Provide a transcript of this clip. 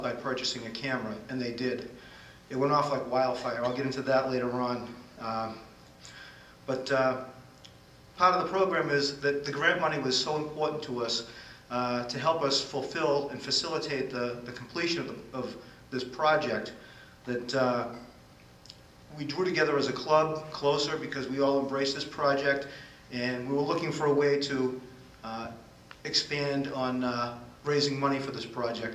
by purchasing a camera, and they did. It went off like wildfire. I'll get into that later on. Um, but uh, part of the program is that the grant money was so important to us uh, to help us fulfill and facilitate the, the completion of, the, of this project that uh, we drew together as a club closer because we all embraced this project and we were looking for a way to uh, expand on uh, raising money for this project